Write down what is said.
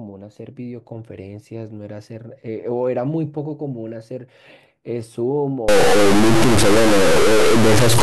común hacer videoconferencias, no era hacer, eh, o era muy poco común hacer eh, Zoom o, o meetings o bueno, eh, eh, de esas